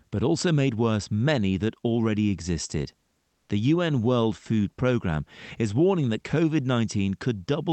but also made worse many that already existed. The UN World Food Programme is warning that COVID 19 could double